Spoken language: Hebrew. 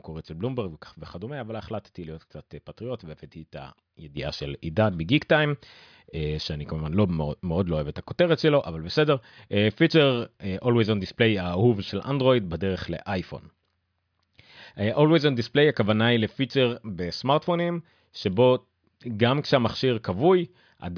המקורית של בלומברג וכדומה, אבל החלטתי להיות קצת אה, פטריוט, והבאתי את הידיעה של עידן בגיק טיים, אה, שאני כמובן לא מאוד לא אוהב את הכותרת שלו, אבל בסדר. פיצ'ר always on display האהוב של אנדרואיד בדרך לאייפון. always on display הכוונה היא לפיצ'ר בסמארטפונים, שבו גם כשהמכשיר כבוי,